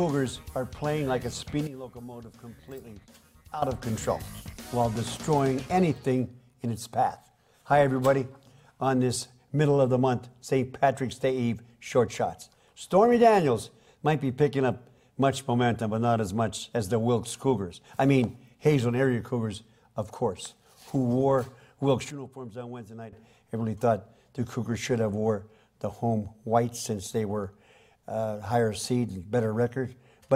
Cougars are playing like a speeding locomotive completely out of control while destroying anything in its path. Hi, everybody, on this middle of the month, St. Patrick's Day Eve short shots. Stormy Daniels might be picking up much momentum, but not as much as the Wilkes Cougars. I mean, Hazleton Area Cougars, of course, who wore Wilkes uniforms on Wednesday night. Everybody thought the Cougars should have wore the home white since they were uh, higher seed and better record. But